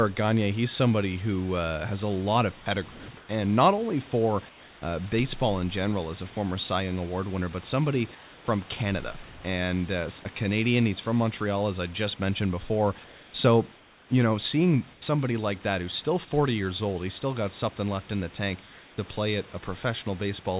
Eric Gagne, he's somebody who uh, has a lot of pedigree, and not only for uh, baseball in general as a former Cy Young Award winner, but somebody from Canada and uh, a Canadian. He's from Montreal, as I just mentioned before. So you know, seeing somebody like that who's still 40 years old, he's still got something left in the tank to play at a professional baseball